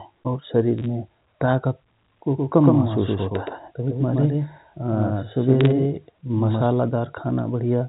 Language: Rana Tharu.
और शरिरमे ताकत को कम महसुस होत हए । तबहिक मारे सुवेरे मसाला दार खाना बढिया